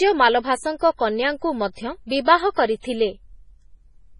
ମାଲଭାସଙ୍କ କନ୍ୟାଙ୍କୁ ମଧ୍ୟ ବିବାହ କରିଥିଲେ ।